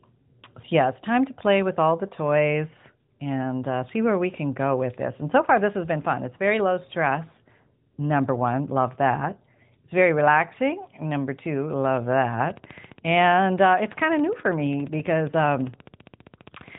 So, yeah, it's time to play with all the toys and uh, see where we can go with this. And so far, this has been fun. It's very low stress, number one, love that. It's very relaxing, number two, love that. And uh, it's kind of new for me because. Um,